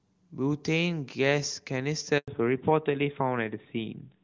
butane gas canisters were reportedly found at the scene